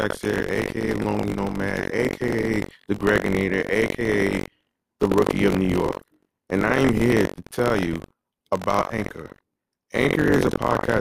here, aka Lonely Nomad, aka the Gregonator, aka the Rookie of New York. And I am here to tell you about Anchor. Anchor is a podcast